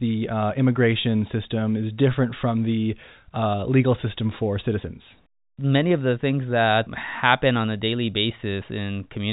the uh, immigration system is different from the uh, legal system for citizens? many of the things that happen on a daily basis in